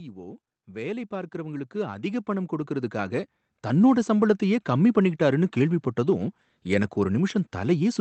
CEO வேலைபார்க்கறவங்களுக்கு அதிக பணம் கொடுக்கறதுக்காக தன்னோட சம்பளத்தையே கம்மி பண்ணிக்கிட்டாருன்னு கேள்விப்பட்டதும் எனக்கு ஒரு நிமிஷம் தலையே